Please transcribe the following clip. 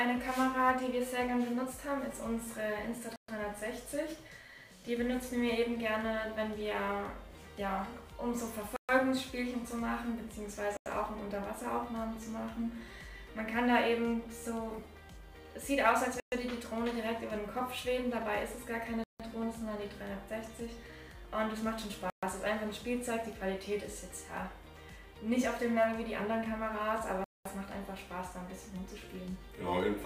eine Kamera, die wir sehr gern benutzt haben, ist unsere Insta360. Die benutzen wir eben gerne, wenn wir ja, um so Verfolgungsspielchen zu machen, beziehungsweise auch um Unterwasseraufnahmen zu machen. Man kann da eben so, es sieht aus, als würde die Drohne direkt über den Kopf schweben, dabei ist es gar keine Drohne, sondern die 360. Und es macht schon Spaß, es ist einfach ein Spielzeug, die Qualität ist jetzt ja nicht auf dem Level wie die anderen Kameras, aber es macht einfach Spaß, da ein bisschen rumzuspielen. Genau, in